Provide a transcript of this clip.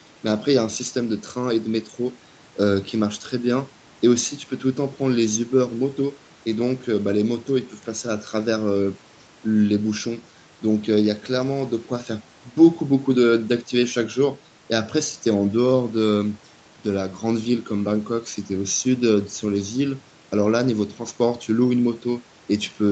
mais après, il y a un système de train et de métro euh, qui marche très bien. Et aussi, tu peux tout le temps prendre les Uber moto. Et donc, euh, bah, les motos, ils peuvent passer à travers euh, les bouchons. Donc, euh, il y a clairement de quoi faire beaucoup, beaucoup de- d'activités chaque jour. Et après, si tu es en dehors de, de la grande ville comme Bangkok, si tu es au sud, euh, sur les îles, alors là, niveau transport, tu loues une moto et tu